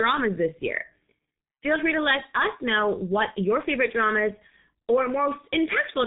dramas this year. Feel free to let us know what your favorite dramas or most impactful